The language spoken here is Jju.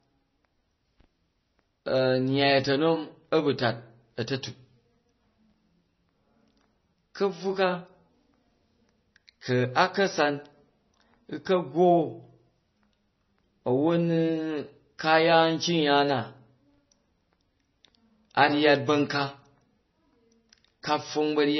nyai a̱ta̱nom a̱ ba tat a̱ta̱kuk, ka̱bvu ka, ku a ka̱ san u ka̱ goo, a won ni ka ya nkying ya na a nyya ba̱nka, ka pfong ba̱ryyat